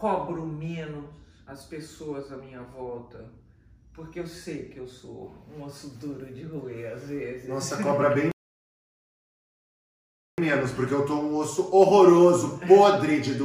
cobro menos as pessoas à minha volta porque eu sei que eu sou um osso duro de roer às vezes. Nossa, cobra bem menos, porque eu tô um osso horroroso, podre de